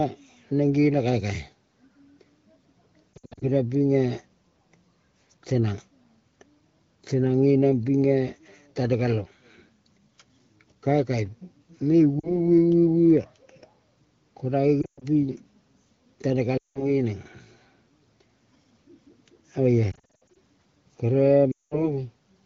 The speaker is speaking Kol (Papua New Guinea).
neng gene kaikai nang keniong pinge tenang. Tenang nge neng pinenge tanekalong kaikai me vue, vue, vue vuea ko nae keniong ping tane kalong ngeneng. Oia kere